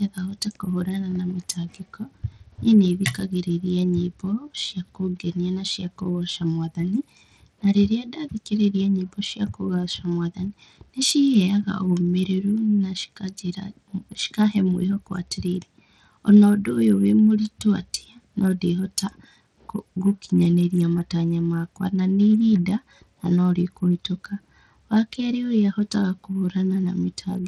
nĩgetha hote kũhũrana na mĩtangĩko, niĩ nĩthikagĩrĩria nyĩmbo cia kũngenia na cia kũgoca Mwathani, na rĩrĩa ndathikĩrĩria nyĩmbo cia kũgoca Mwathani, nĩciheaga ũmĩrĩru na cikanjĩra cikahe mwĩhoko atĩrĩrĩ, ona ũndũ ũyũ wĩ mũritũ atĩa, no ndĩhota gũkinyanĩria matanya makwa na nĩ ihinda na norĩkũhĩtũka. Wakerĩ ũrĩa hotaga kũhũrana na mĩtangĩko-ĩ,